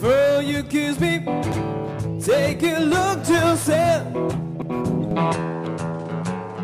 me, take a look to yourself.